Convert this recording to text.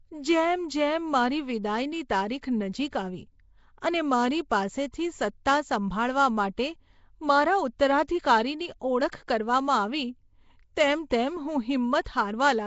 જેમ જેમ મારી વિદાયની તારીખ નજીક આવી અને મારી પાસેથી સત્તા સંભાળવા માટે મારા ઉત્તરાધિકારીની ઓળખ કરવામાં આવી, તેમ તેમ હું હિંમત હારવા